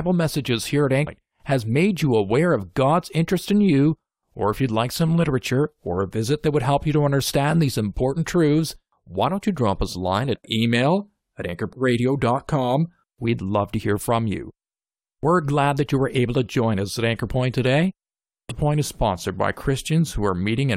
messages here at Anchor Point has made you aware of God's interest in you, or if you'd like some literature or a visit that would help you to understand these important truths, why don't you drop us a line at email at anchorpointradio.com. We'd love to hear from you. We're glad that you were able to join us at Anchor Point today. Point is sponsored by Christians who are meeting